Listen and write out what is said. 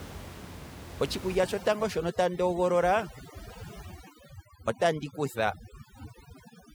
otshikulya tsho tango shono tandi ogololaa, otandi kutha